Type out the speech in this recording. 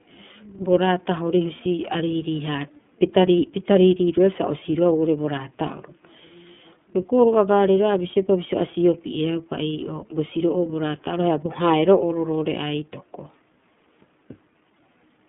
bo raata hori husi a riiriiha pita pita riiriiroeaa sa o siroao oo'ore bo raata'oro. Hioko'i oru agaarei roga'a a bisioepa bisio a siopi'eaupa ii'oo bo siro'oo bo raata'oro haia bo hae ro'oro roo'ore aitoko.